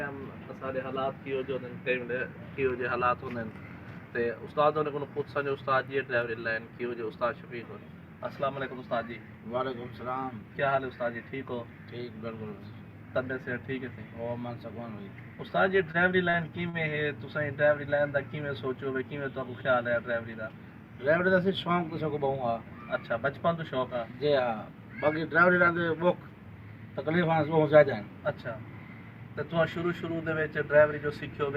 time ਸਾਡੇ ਹਾਲਾਤ ਕੀ ਹੋ ਜੋ ਨੇ ਕਈ ਕੀ ਹੋ ਜੇ ਹਾਲਾਤ ਹੁੰਦੇ ਨੇ ਤੇ ਉਸਤਾਦ ਉਹਨੇ ਕੋਲ ਪੁੱਛਾਂ ਜੋ ਉਸਤਾਦ ਜੀ अस्सलाम वालेकुम उस्ताद जी वालेकुम सलाम क्या हाल है उस्ताद जी ठीक हो ठीक बिल्कुल तबियत से ठीक है ओ मन सकून हुई उस्ताद जी ड्राइवरी लाइन किवें है तुसा ड्राइवरी लाइन दा किवें सोचो वे किवें तो ख्याल है ड्राइवरी दा ड्राइवरी दा सिर्फ शौक तो सको बहुआ अच्छा बचपन तो शौक है जी हां बाकी ड्राइवरी लाइन दे वो तकलीफ हां वो हो जाए अच्छा तो तुम शुरू शुरू के ड्राइवरी जो सीखियो